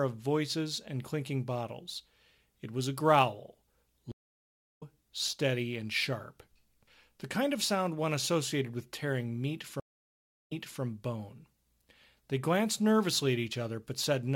of voices and clinking bottles. It was a growl, steady, and sharp the kind of sound one associated with tearing meat from bone. They glanced nervously at each other, but said